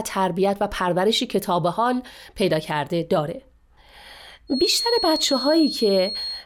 تربیت و پرورشی که تا به حال پیدا کرده داره بیشتر بچه هایی که